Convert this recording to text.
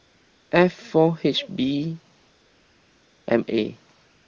F four H B M A